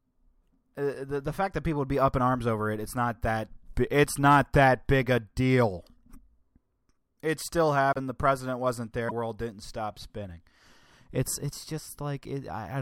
uh, the, the fact that people would be up in arms over it, it's not that it's not that big a deal. It still happened. The president wasn't there. world didn't stop spinning. It's it's just like it, I, I